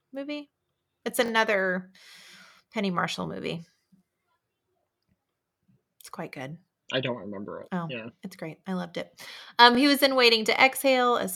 movie? It's another Penny Marshall movie. It's quite good. I don't remember it. Oh, yeah, it's great. I loved it. Um, he was in Waiting to Exhale as